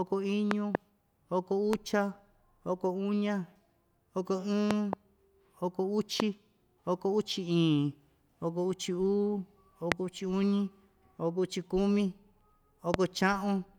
oko iñu, oko ucha, oko uña, oko ɨɨn, oko uchi, oko uchi iin, oko uchi uu, oko uchi uñi, oko uchi kumi, oko cha'un,